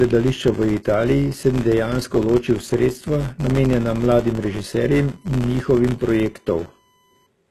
gledališča v Italiji, sem dejansko ločil sredstva, namenjena mladim režiserjem in njihovim projektov.